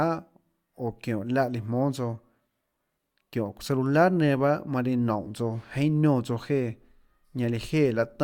çahà oã çióhå liáhã líã jmónâ tsouã çióhå celular nenã pahâ manã líã noúnhå tsouã jeinhâ niónã tsouã jéã jñaã líã jéã laê